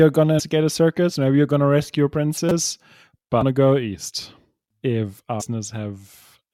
gonna investigate a circus, maybe you're gonna rescue a princess, but gonna go east. If our listeners have